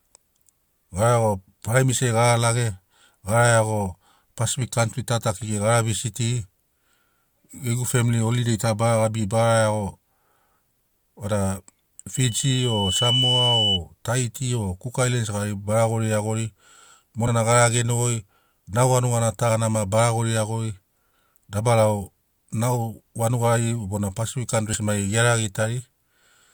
gara iago faraimisiai gara lage gara iago pasifik kantri tata kekei gara visitiri gegu femili olidei ta bara gabiri bagara iago vada fiji o samoa o tahiti o cook islands gari bara gori iagori monana gara genogoi nau vanuga gana ta gana ma bara gori iagori debalao nau vanugari bona pasifik kantris maigeri gerea gitari